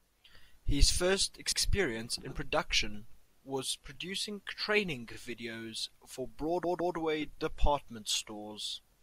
His first experience in production was producing training videos for Broadway Department Stores.